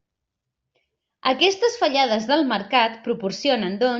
Aquestes fallades del mercat proporcionen,